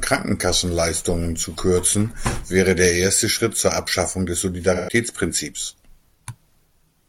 Krankenkassenleistungen zu kürzen, wäre der erste Schritt zur Abschaffung des Solidaritätsprinzips.